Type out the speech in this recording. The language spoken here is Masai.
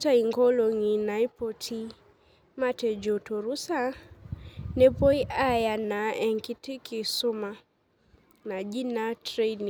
inkolong'i naipoti matejo torusa nepuoi aaya naa enkiti kisuma naji naa training